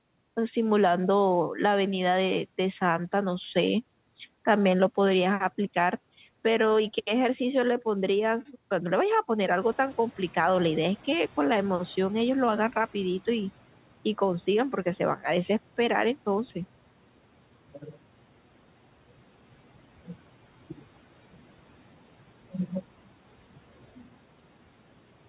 eh, simulando la avenida de, de Santa, no sé también lo podrías aplicar. Pero, ¿y qué ejercicio le pondrías? Pues no le vayas a poner algo tan complicado. La idea es que con la emoción ellos lo hagan rapidito y, y consigan, porque se van a desesperar entonces.